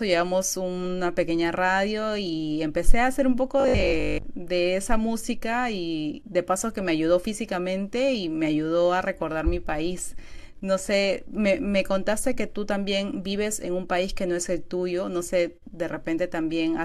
llevamos una pequeña radio y empecé a hacer un poco de, de esa música y de paso que me ayudó físicamente y me ayudó a recordar mi país. No sé, me, me contaste que tú también vives en un país que no es el tuyo, no sé, de repente también